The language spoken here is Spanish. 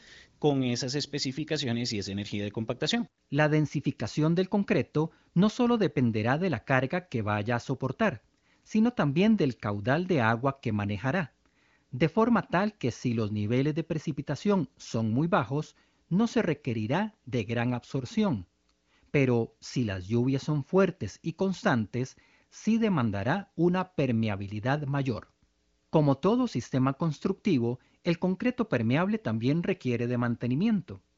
con esas especificaciones y esa energía de compactación. La densificación del concreto no solo dependerá de la carga que vaya a soportar, sino también del caudal de agua que manejará, de forma tal que si los niveles de precipitación son muy bajos, no se requerirá de gran absorción. Pero si las lluvias son fuertes y constantes, sí demandará una permeabilidad mayor. Como todo sistema constructivo, el concreto permeable también requiere de mantenimiento.